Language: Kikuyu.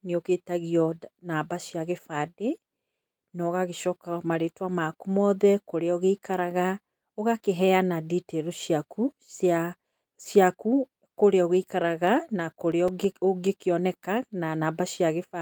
nĩ ũgĩtagio namba cia gĩbandĩ na ũgagĩcoka marĩtwa maku mothe, kũrĩa ũgĩikaraga ũgakĩheana details ciaku cia, ciaku, kũrĩa ũgĩikaraga, nĩ kũrĩa ũngĩkĩoneka, na namba cia